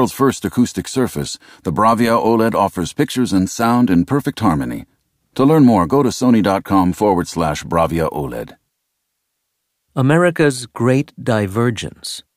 first acoustic surface, the Bravia OLED offers pictures and sound in perfect harmony. To learn more, go to sony.com forward slash Bravia OLED. America's Great Divergence.